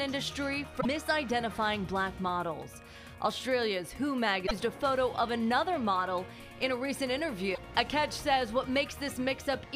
industry for misidentifying black models. Australia's Who magazine used a photo of another model in a recent interview. Akech says what makes this mix up